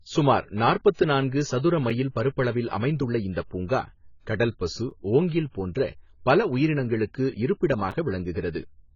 சுமார் நாற்பத்து நான்கு சதுர மைல் பரப்பளவில் அமைந்துள்ள இந்தப் பூங்கா, கடல் பசு, ஓங்கில் போன்ற பல உயிரினங்களுக்கு இருப்பிடமாக விளங்குகிறது.